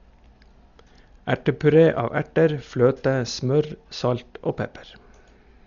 Ertepuré av erter, fløte, smør, salt og pepper.